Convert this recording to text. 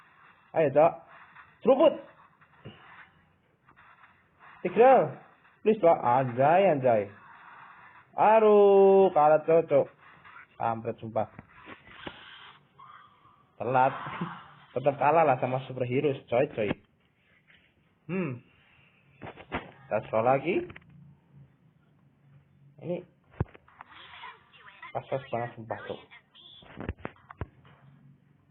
Ayo, Cok. Seruput. Tigral. Please, Pak. Anjay, anjay. Aduh, kalah cocok. Kampret, sumpah telat tetap kalah lah sama superhero coy coy hmm kita scroll lagi ini pas banget sumpah tuh